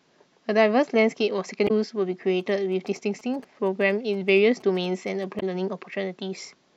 a diverse landscape of Secondary Schools will be created with distinctive programmes in various domains and applied learning opportunities